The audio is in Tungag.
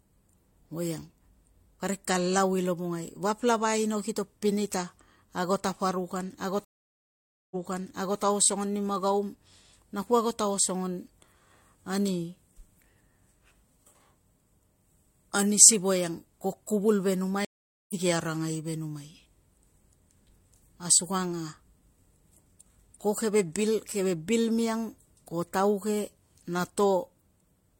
Voiang parik kapa lau i lovongai. Vap lava aino kito pini ta ago pa paruk an, ago ta osongon ani magaum, na ku ago ta osongon ani ani si voiang ko kuvul ve numai sikei a rangai ve numai. Asukang a ko keve bil miang ko tauke na to